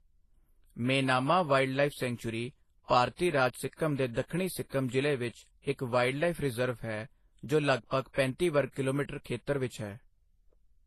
Maenam wildlife sanctuary ਭਾਰਤੀ ਰਾਜ ਸਿੱਕਮ ਦੇ ਦੱਖਣੀ ਸਿੱਕਮ ਜ਼ਿਲ੍ਹੇ ਵਿੱਚ ਇੱਕ ਵਾਈਲਡਲਾਈਫ ਰਿਜ਼ਰਵ ਹੈ, ਜੋ ਲਗਭਗ ਪੈਂਤੀ ਵਰਗ ਕਿਲੋਮੀਟਰ ਖੇਤਰ ਵਿੱਚ ਹੈ।